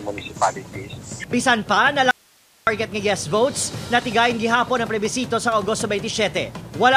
municipalities. Bisan pa, nalabot target ng yes votes na tigayin gihapon ang plebisito sa Agosto 27. Wala